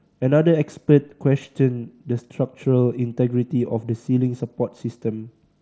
another expert questioned the structural integrity of the ceiling support system